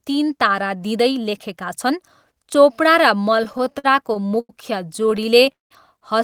तिन तारा दिँदै लेखेका छन्, 'चोपडा र मल्होत्राको मुख्य जोडीले